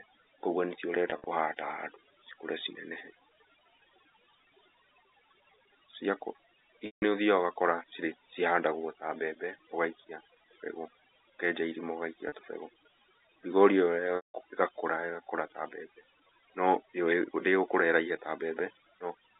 ũkaĩga nĩ cio ũrenda kũhanda handũ cikũre ci nenehe, nĩ ũthiaga ũgakora cihandagwo ta mbembe ũgaikia tũbegũ ũkenja irima ũgaikia tũbegũ, mbirigori ĩyo ĩgakũra ĩgakũra ta mbembe no ĩyo ndĩgũkũra ĩraihe ta mbembe